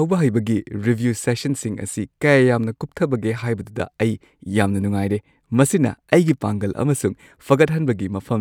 ꯊꯧꯕ ꯍꯩꯕꯒꯤ ꯔꯤꯚ꯭ꯌꯨ ꯁꯦꯁꯟꯁꯤꯡ ꯑꯁꯤ ꯀꯌꯥ ꯌꯥꯝꯅ ꯀꯨꯞꯊꯕꯒꯦ ꯍꯥꯏꯕꯗꯨꯗ ꯑꯩ ꯌꯥꯝꯅ ꯅꯨꯡꯉꯥꯏꯔꯦ; ꯃꯁꯤꯅ ꯑꯩꯒꯤ ꯄꯥꯡꯒꯜ ꯑꯃꯁꯨꯡ ꯐꯒꯠꯍꯟꯕꯒꯤ